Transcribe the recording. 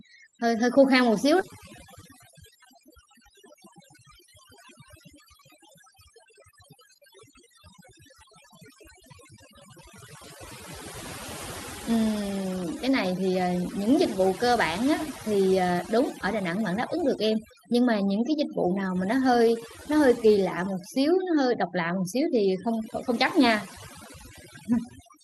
hơi hơi khô khan một xíu Ừm, cái này thì ờ, những dịch vụ cơ bản á, thì ờ, đúng ở Đà Nẵng vẫn đáp ứng được em nhưng mà những cái dịch vụ nào mà nó hơi nó hơi kỳ lạ một xíu nó hơi độc lạ một xíu thì không không, không chắc nha